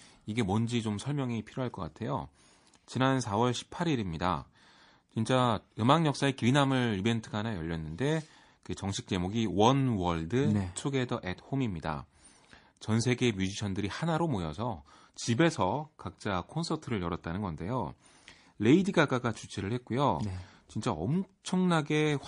이게 뭔지 좀 설명이 필요할 것 같아요. 지난 4월 18일입니다. 진짜 음악 역사의 길이 남을 이벤트가 하나 열렸는데 그 정식 제목이 원 월드 투게더 앳 홈입니다. 전 세계 뮤지션들이 하나로 모여서 집에서 각자 콘서트를 열었다는 건데요. 레이디 가가가 주최를 했고요. 네. 진짜 엄청나게